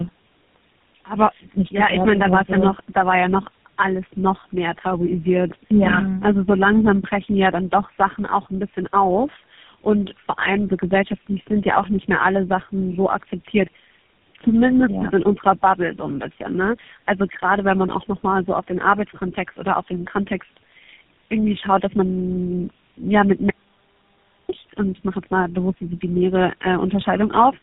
aber nicht ja, ich meine, da war es so. ja noch, da war ja noch alles noch mehr tabuisiert. Ja. Mhm. Also so langsam brechen ja dann doch Sachen auch ein bisschen auf. Und vor allem so gesellschaftlich sind ja auch nicht mehr alle Sachen so akzeptiert. Zumindest ja. in unserer Bubble so ein bisschen. Ne? Also gerade wenn man auch nochmal so auf den Arbeitskontext oder auf den Kontext irgendwie schaut, dass man ja mit Männern spricht. Und ich mache jetzt mal bewusst diese binäre äh, Unterscheidung auf.